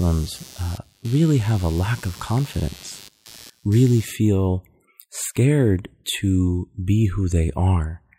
Muslims uh, really have a lack of confidence, really feel scared to be who they are,